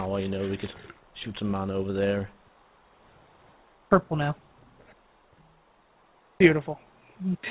power, you know, we could shoot some mana over there. Purple now. Beautiful.